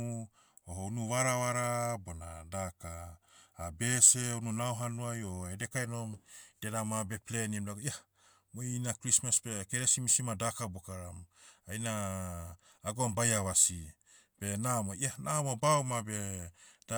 o unu varavara, bona daka, bese, unu nao hanuai o edekai enohom, dia dan ma beh plenim, laga ia, mui ina christmas beh keresimisi ma daka bokaram. Aina, agwaum baia vasi, beh namo ia namo baoma beh,